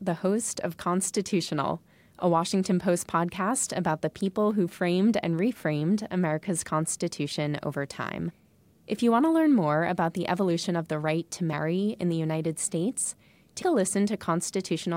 the host of Constitutional, a Washington Post podcast about the people who framed and reframed America's Constitution over time. If you want to learn more about the evolution of the right to marry in the United States, take a listen to Constitutional's